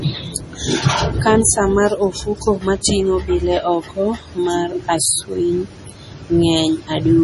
Kansa mar ofuku matingo bile oko mar acwiny ng'eny aduwa.